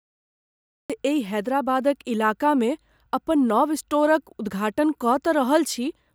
अपराधलेल एहि हैदराबादक इलाकामे अपन नव स्टोरक उद्घाटन कऽ तँ रहल छी